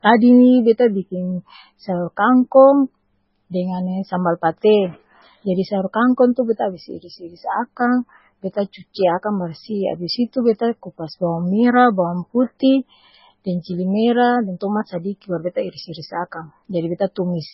tadi ni, beta biking sayur kangkong, dengan'e sambal pate jadi sayor kangkong tu beta abis iris-iris akang, beta cuci akang barsi, abis itu beta kupas bawang mera, bawang puti, deng cili mera, deng tomat sadiki baru beta iris-iris akang, jadi beta tumis,